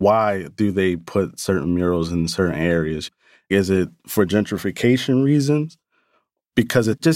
why do they put certain murals in certain areas? Is it for gentrification reasons? Because it just